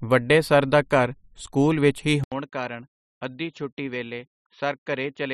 ਵੱਡੇ ਸਰ ਦਾ ਘਰ ਸਕੂਲ ਵਿੱਚ ਹੀ ਹੋਣ ਕਾਰਣ ਅੱਧੀ ਛੁੱਟੀ ਵੇਲੇ ਸਰ ਘਰੇ ਚਲੇ